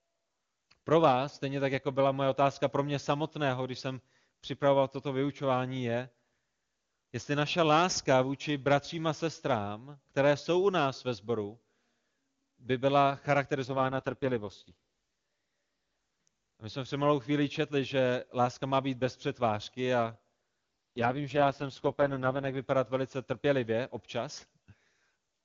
pro vás, stejně tak jako byla moje otázka pro mě samotného, když jsem připravoval toto vyučování, je, jestli naše láska vůči bratřím a sestrám, které jsou u nás ve sboru, by byla charakterizována trpělivostí. A My jsme si malou chvíli četli, že láska má být bez přetvářky a já vím, že já jsem schopen navenek vypadat velice trpělivě občas